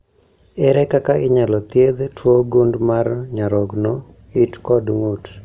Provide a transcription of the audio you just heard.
Ere kaka inyalo thiedh tuwo gund mar nyarogno, it kod ng'ut?